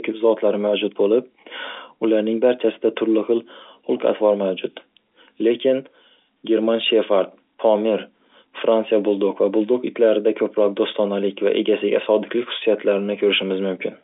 ko'p zotlari mavjud bo'lib, ularning barchasida turli xil xulq atvor mavjud, lekin german shefard, pomir, Fransiya buldoq va buldog itlarida ko'proq do'stonalik va egasiga sodiqlik xususiyatlarini ko'rishimiz mumkin.